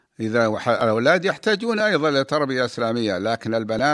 إذا الأولاد يحتاجون أيضا لتربية إسلامية لكن البنات